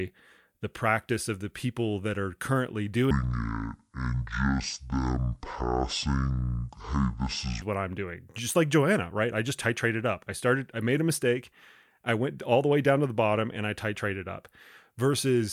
the practice of the people that are currently doing it and just them passing, hey, this is what I'm doing. Just like Joanna, right? I just titrated up. I started, I made a mistake. I went all the way down to the bottom and I titrated up versus,